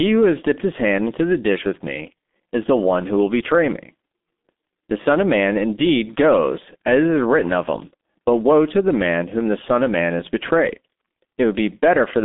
He who has dipped his hand into the dish with me is the one who will betray me. The Son of Man indeed goes, as is written of him, but woe to the man whom the Son of Man has betrayed. It would be better for